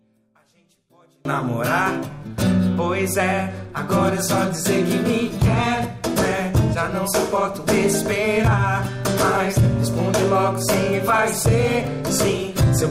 a gente pode namorar? Pois é, agora é só dizer que me quer, né? Já não suporto esperar, mas responde logo sim vai ser sim. Seu